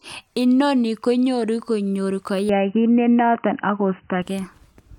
Inoni nyogor koyoche koyai kit nenoton okostoge